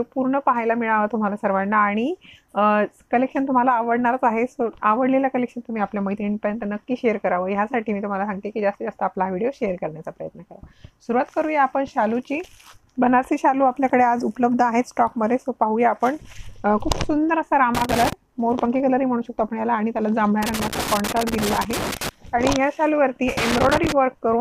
पूर्ण पाहायला मिळावा तुम्हाला सर्वांना आणि कलेक्शन तुम्हाला आवडणारच आहे सो आवडलेलं कलेक्शन तुम्ही आपल्या मैत्रिणीपर्यंत नक्की शेअर करावं ह्यासाठी मी तुम्हाला सांगते की जास्तीत जास्त आपला हा व्हिडिओ शेअर करण्याचा प्रयत्न करा सुरुवात करूया आपण शालूची बनारसी शालू आपल्याकडे आज उपलब्ध आहेत स्टॉकमध्ये सो पाहूया आपण खूप सुंदर असा रामा कलर मोरपंखी कलरही म्हणू शकतो आपण याला आणि त्याला जांभळ्या रंगाचा कॉन्ट्रास्ट दिलेला आहे आणि या शालूवरती एम्ब्रॉयडरी वर्क करून